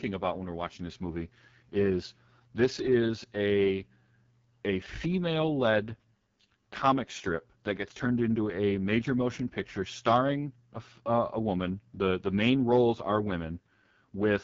about when we're watching this movie. Is this is a a female led comic strip that gets turned into a major motion picture starring a, uh, a woman. the The main roles are women with